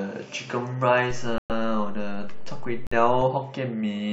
chicken rice ah or the Char-Kway-Teow Hokkien-Mee